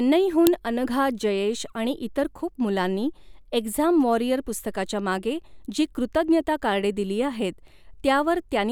चेन्नईहून अनघा, जयेश आणि इतर खूप मुलांनी एक्झाम वॉरियर पुस्तकाच्या मागे जी कृतज्ञता कार्डे दिली आहेत, त्यावर त्यांनी